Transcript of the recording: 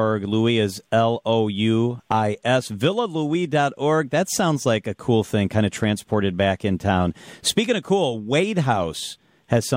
Louis is L O U I S. Villalouis.org. That sounds like a cool thing, kind of transported back in town. Speaking of cool, Wade House has